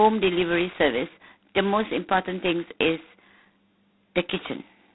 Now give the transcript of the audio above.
home delivery service the most important things is the kitchen